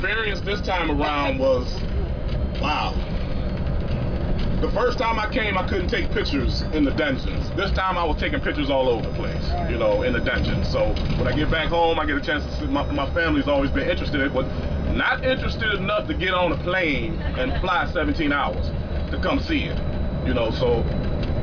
experience this time around was wow. The first time I came, I couldn't take pictures in the dungeons. This time I was taking pictures all over the place, you know, in the dungeons. So when I get back home, I get a chance to see, my, my family's always been interested in what. Not interested enough to get on a plane and fly 17 hours to come see it. You know, so